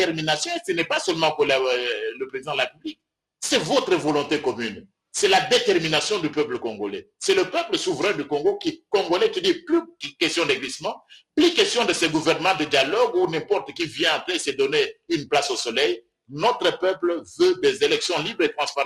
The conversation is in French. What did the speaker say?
détermination, ce n'est pas seulement que euh, le, président de la République, c'est votre volonté commune. C'est la détermination du peuple congolais. C'est le peuple souverain du Congo qui, congolais qui dit plus question de glissement, plus question de ce gouvernement de dialogue ou n'importe qui vient entrer et se donner une place au soleil. Notre peuple veut des élections libres et transparentes